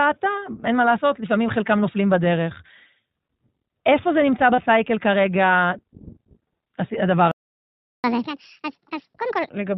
ההאטה, אין מה לעשות, לפעמים חלקם נופלים בדרך. איפה זה נמצא בסייקל כרגע? הדבר הזה. כן. אז, אז קודם כל, לגבי